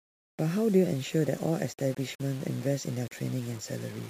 but how do you ensure that all establishments invest in their training and salaries